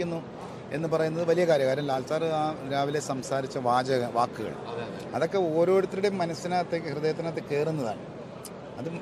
എന്ന് പറയുന്നത് വലിയ കാര്യം കാരണം ലാൽ സാർ ആ രാവിലെ സംസാരിച്ച വാചക വാക്കുകൾ അതൊക്കെ ഓരോരുത്തരുടെയും മനസ്സിനകത്ത് ഹൃദയത്തിനകത്ത് കയറുന്നതാണ് അത്